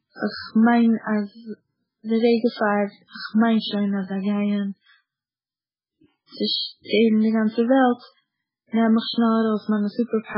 איך מיין אז די רגע פאר איך מיין שוין אז זיי גייען צושטערן די גאנצע וועלט נעם איך שנעל ארויס מיינע סופערפאוערס